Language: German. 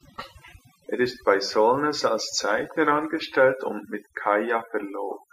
Er ist bei Solness als Zeichner angestellt und mit Kaja verlobt.